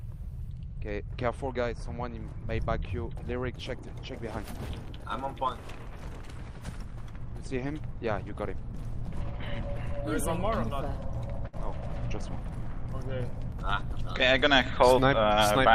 Okay, careful guys, someone may back you. Derek, check check behind. I'm on point. You see him? Yeah, you got him. There is one more or not? Oh, just one. Okay. Ah, okay, I'm gonna hold Snipe, uh, sniper